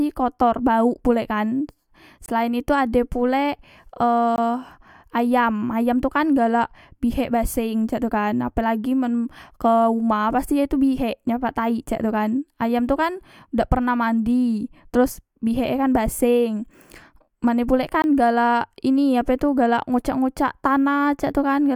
kotor bauk pulek kan selaen itu ade pulek e ayam ayam tu kan galak bihek baseng cak tu kan apelagi men ke uma pasti ye tu bihek nyapak taik cak tu kan dem tu kan dak pernah mandi teros bihek e kan baseng mane pulek kan galak ini apetu galak ngucak ngucak tanah cak tu kan galak